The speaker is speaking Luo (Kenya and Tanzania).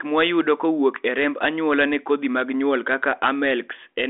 mwayudo kowuok e remb anyuola ne kodhi mag nyuol kaka AMELX,